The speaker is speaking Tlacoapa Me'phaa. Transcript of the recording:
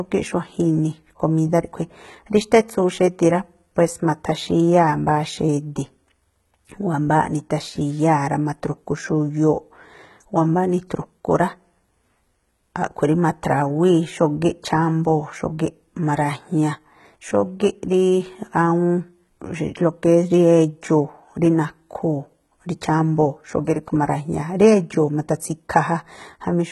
xógíꞌ xuajin ini̱ komídá ríꞌkhui̱. Rí xtétsuu xedi̱ rá, pues ma̱tha̱xíyáa̱ mbáá xedi̱, wámbáa̱ꞌ nithaxíyáa̱ rá, ma̱thru̱ku xuyuu̱ꞌ, wámbá nithru̱ku rá, a̱ꞌkhui̱ rí ma̱thrawíí xógíꞌ chámbóo̱ xógíꞌ, ma̱ra̱jña̱ xógí rí awúún, lo ke es rí edxu̱u̱, rí nakhúu̱, rí chámbóo̱, xógíꞌ ríꞌkhui̱ ma̱ra̱jña̱. Rí edxu̱u̱ ma̱tha̱tsi̱kha̱ ja, jamí